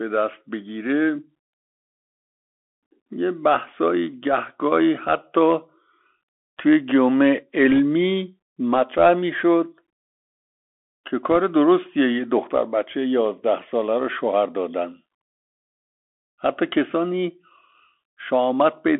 به دست بگیره یه بحثایی گهگاهی حتی توی گیومه علمی مطرح میشد که کار درستیه یه دختر بچه یازده ساله رو شوهر دادن حتی کسانی شامت پیدا